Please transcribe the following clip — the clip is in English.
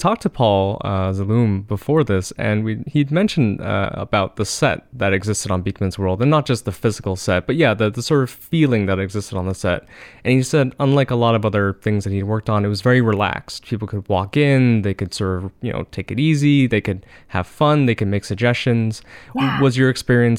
talked to Paul uh, Zaloom before this, and we he'd mentioned uh, about the set that existed on Beakman's World, and not just the physical set, but yeah, the, the sort of feeling that existed on the set. And he said, unlike a lot of other things that he worked on, it was very relaxed. People could walk in, they could sort of you know take it easy, they could have fun, they could make suggestions. Yeah. Was your experience